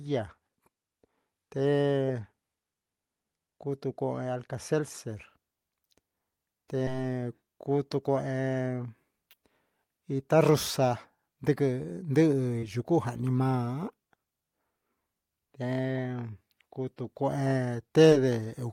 té kutukua alcalzercer, teé kutuku'e itá nruxa'a tuku yuu yuku janima'a an en ku kua te nde